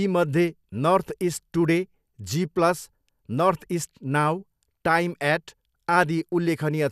मध्ये North East Today, Zee Plus, Northeast Now, Time Eight, आदि उल्लेखनीय